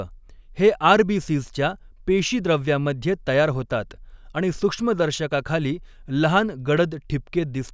हे आर.बी.सीजच्या पेशीद्रव्यामध्ये तयार होतात आणि सूक्ष्मदर्शकाखाली लहान गडद ठिपके